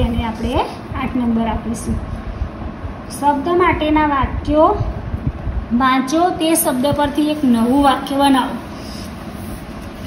એને આપણે આઠ નંબર આપીશું શબ્દ માટેના વાક્યો વાંચો તે શબ્દ પરથી એક નવું વાક્ય બનાવો